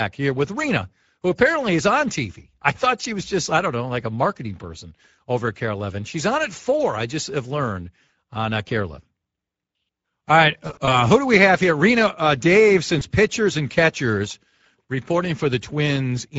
back here with Rena who apparently is on TV. I thought she was just, I don't know, like a marketing person over at KARE 11. She's on at 4, I just have learned, on uh, KARE 11. All right, uh, uh, who do we have here? Rena uh, Dave, since pitchers and catchers reporting for the Twins